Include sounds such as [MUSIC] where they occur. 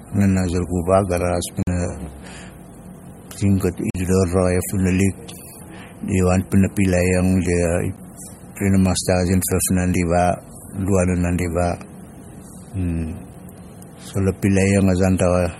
naanaa siragu vaa ga rexaas pana [UNINTELLIGIBLE] ga i dador varaxai a fnnalik di i waan pana ilaai an. Ndia dina maa texaazin a pilaai an a zaan ndaxa